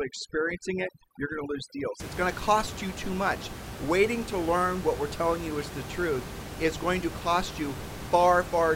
experiencing it, you're going to lose deals. It's going to cost you too much. Waiting to learn what we're telling you is the truth is going to cost you far, far